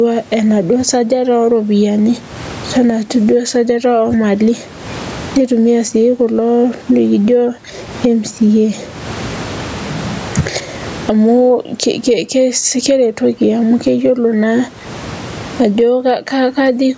enaduo sujare oonaduo ropiyiani nitumiya sii kulo likijo mcaamu keretoki naa tenaa